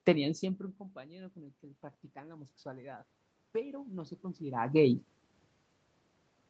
tenían siempre un compañero con el que practicaban la homosexualidad, pero no se consideraba gay,